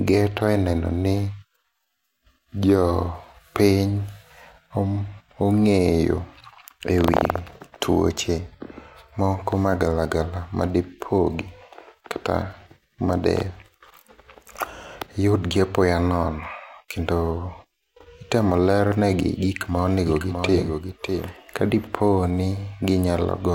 geto neno ni jopiny ongeyo e wii tuoche moko magalagala madipogi, kata madiyudgi apoyo nono kendo itemo lernegi gik maonego gitim koponi ginyalo